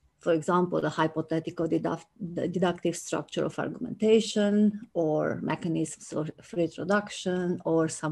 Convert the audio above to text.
For example, the hypothetical deduct the deductive structure of argumentation or mechanisms of reproduction or some